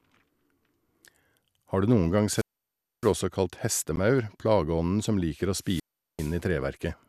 Har du noen gang også kalt hestemaur, plageånden som liker å i treverket?